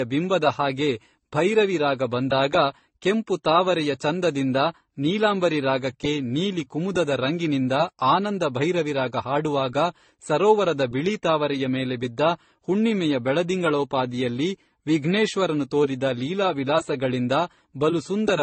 ಬಿಂಬದಹಾಗೇ ಭೈರವಿ ರಾಗ ಬಂದಾಗ ಕೆಂಪು ತಾವರೆಯ ಚಂದದಿಂದ ನೀಲಾಂಬರಿ ರಾಗಕ್ಕೇ ನೀಲಿ ಕುಮುದದ ರಂಗಿ ನಿಂದ ಆನಂದ ಭೈರವಿರಾಗ ಹಾಡುವಾಗ ಸರೋವರದ ಬಿಳಿ ತಾವರೆಯ ಮೇಲೆ ಬಿದ್ದ ಹುಣ್ಣಿಮೆಯ ಬೆಳದಿಂಗಳೋಪಾದಿಯಲ್ಲಿ ವಿಘ್ನೇಶ್ವರನು ತೋರಿದ ಲೀಲಾವಿಲಾಸಗಳಿಂದ ಬಲುಸುಂದರ